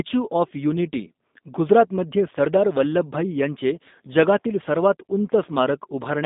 statue of Unity, Gujarat मध्ये सरदार वल्लभभाई यांचे जगातील सर्वात उंच स्मारक उभारण्यात